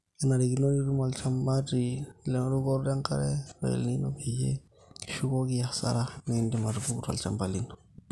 kenarikino nitum olchumati le erukoto enkare e el nino peyie kishukoki asara naidim atupuku tolchamba lino